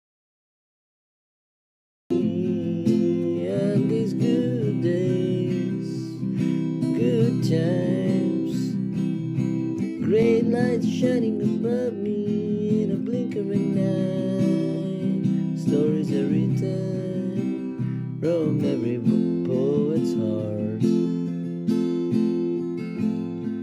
And these good days, good times, great lights shining above me. from every poet's heart.